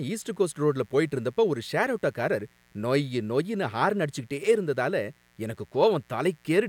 east coast ரோட்டுல போயிட்டு இருந்தப்ப ஒரு ஷேர் ஆட்டோக்காரர் நொய் நொய்னு ஹாரன் அடிச்சுட்டே இருந்ததால எனக்கு கோவம் தலைக்கேறிடுச்சு